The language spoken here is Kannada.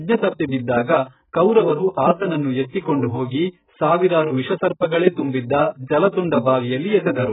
ಪ್ರಜ್ಞೆ ತಪ್ಪಿ ಬಿದ್ದಾಗ, ಕೌರವರು ಆತನನ್ನು ಎತ್ತಿಕೊಂಡು ಹೋಗಿ ಸಾವಿರಾರು ವಿಷಸರ್ಪಗಳೇ ತುಂಬಿದ್ದ ಜಲತುಂಡ ಬಾವಿಯಲ್ಲಿ ಎಸೆದರು.